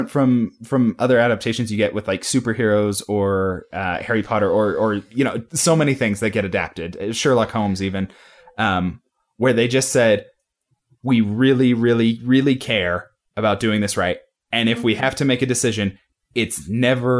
from from other adaptations you get with like superheroes or uh, Harry Potter or or you know so many things that get adapted uh, Sherlock Holmes even um, where they just said we really really really care about doing this right and if we mm-hmm. have to make a decision it's never